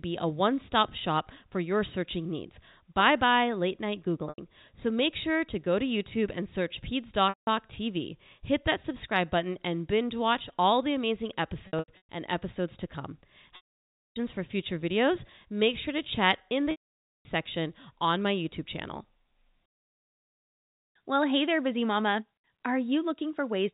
be a one stop shop for your searching needs. Bye bye late night Googling. So make sure to go to YouTube and search Peds Doc Talk TV. Hit that subscribe button and binge watch all the amazing episodes and episodes to come. suggestions for future videos? Make sure to chat in the section on my YouTube channel. Well, hey there, busy mama. Are you looking for ways